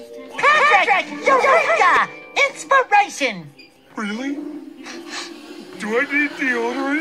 Patrick! Eureka! Inspiration! Really? Do I need deodorant?